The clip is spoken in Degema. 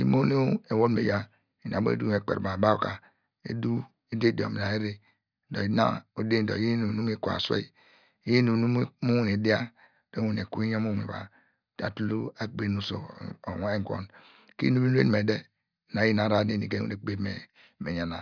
imo nu ewol neya eni abo nu eduko me kperi baw ka eduw udo idiom na yor edi dor ina udi dor iyin invin nu mi kwo aswei iyin inum nu mu wane dia nu mi kuo inyi mu ta tul akpe nu mi oso ogan kwo ku inum vuru inu eni me de ina mu iyin ahrar nu eni ka me kpeva me yana